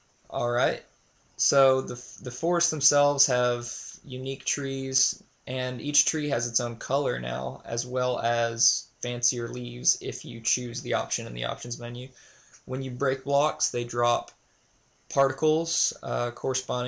All right. So the, the forests themselves have unique trees, and each tree has its own color now, as well as fancier leaves if you choose the option in the options menu. When you break blocks, they drop particles uh, corresponding